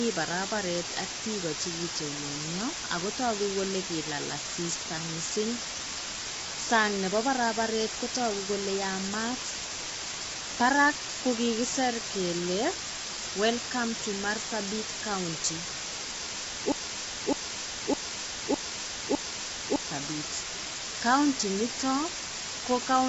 barabaret ak bik o che kitononio ako tagu kole kilal asista missing. Sang nebo barabaret kotagu kole yamaat barak ko kikisir kele welcome to marsabit county. Marsabit county nito ko